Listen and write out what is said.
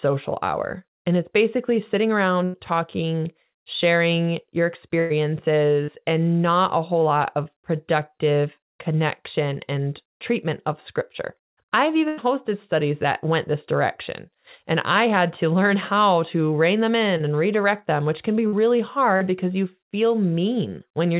social hour. And it's basically sitting around talking, sharing your experiences, and not a whole lot of productive connection and treatment of scripture. I've even hosted studies that went this direction, and I had to learn how to rein them in and redirect them, which can be really hard because you feel mean when you're